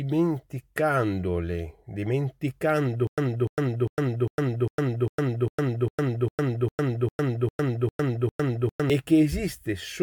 dimenticandole, dimenticando e che esiste